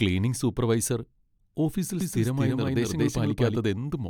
cleaning supervisor ഓഫീസിൽ സ്ഥിരമായി നിർദ്ദേശങ്ങൾ പാലിക്കാത്തതെന്ത്